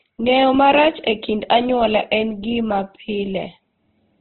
Ng’eyo marach e kind anyuola en gima pile,